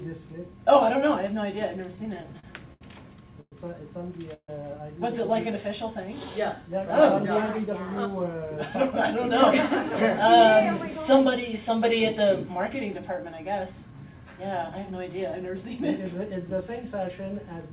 this clip. Oh, I don't know. I have no idea. I've never seen it. It's, uh, it's on the, uh, IDW. Was it like an official thing? Yeah. Yeah, it's Oh, on the yeah. uh, I don't, know. Um, somebody, somebody at the marketing department, I guess. Yeah, I have no idea. I've never seen it- it's, it's the same fashion as the